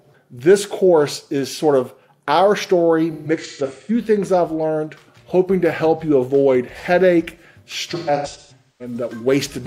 This course is sort of our story mixed with a few things I've learned, hoping to help you avoid headache stress, and wasted